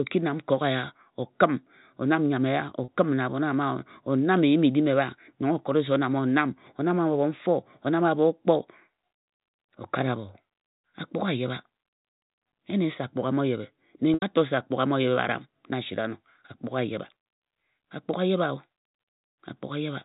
o ki nam nkok eya o kəm o nam nnyam eya. onkəm na abhon ama. o nam eyim-edim e bha nong o kore. o nam. o nam abho mfo. o nam abha okpo o kare abho. a kpugha a yebha. ene se akpugha o mo yqebhr nne a to se akpugha a mo yebhe baram na a sira ano akppugha a yebha. akpugha a yebha-o. a kpugha a yebha.